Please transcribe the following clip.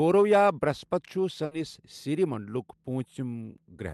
گورو یا برٛہسپت چھُ سٲنِس سيٖری منٛڈُلُک پوٗنٛژم